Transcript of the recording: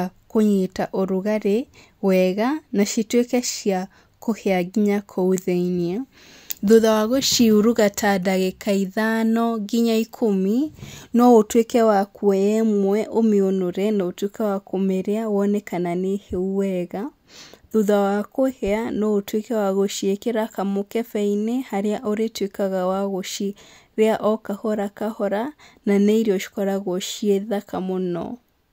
kũnyita ũrugarĩ wega, na cituĩke cia kũhĩa nginya kũu thĩiniĩ. Thutha wa gũciuruga ta ndagĩka ithano nginya ikũmi, no ũtuĩke wa kuoya ĩmwe, ũmĩũnũre, na ũtuĩke wa kũmĩrĩa, wone kana nĩ hĩu wega. Thutha wa kũhĩa, no ũtuĩke wa gũciĩkĩra kamũkebe-inĩ harĩa ũrĩtuĩkaga wa gũcirĩa o kahora kahora, na nĩ irio cikoragwo ciĩ thaka mũno.